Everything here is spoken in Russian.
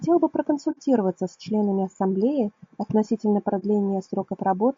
хотел бы проконсультироваться с членами Ассамблеи относительно продления сроков работы